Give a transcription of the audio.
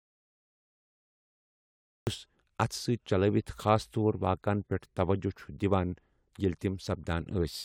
یُس اتھہٕ سۭتۍ چلٲوِتھ خاص طور واقعن پٮ۪ٹھ توجہ چھُ دِوان ییٚلہِ تِم سَپدان ٲسۍ